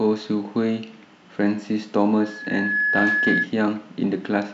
Khoo Sui Hoe Francis Thomas and Tan Kek Hiang in The class